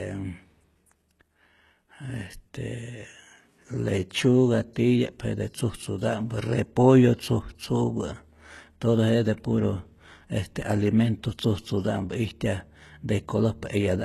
estee lechuga titya'p jete tzujtzuta'mpä, repollo tzujtzupä, todo jete puro este alimento tzujtzuta'mpä, ijtyaj de color pe